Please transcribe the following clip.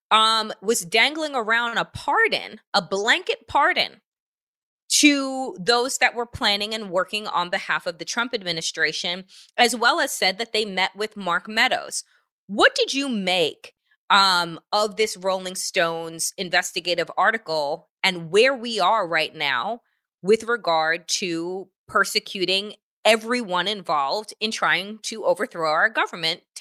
um, was dangling around a pardon, a blanket pardon to those that were planning and working on behalf of the Trump administration, as well as said that they met with Mark Meadows, what did you make um, of this Rolling Stones investigative article and where we are right now with regard to persecuting everyone involved in trying to overthrow our government